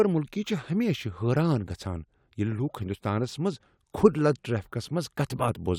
ملکی چھِ ہمیشہ حیران گژھان ییلہِ لوٗکھ ہندوستانس منٛز کھُرۍ لد ٹرٛیفکس منٛز کتھٕ باتھ